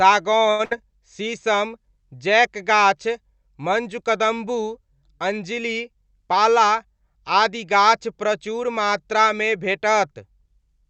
सागौन, शीशम, जैक गाछ, मञ्जुकदम्बू, अँजिली, पाला आदि गाछ प्रचुर मात्रामे भेटत।